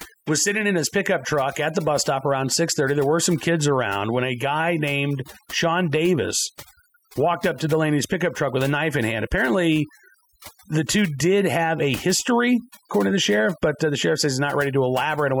was sitting in his pickup truck at the bus stop around 6.30. There were some kids around when a guy named Sean Davis walked up to Delaney's pickup truck with a knife in hand. Apparently, the two did have a history, according to the sheriff, but uh, the sheriff says he's not ready to elaborate on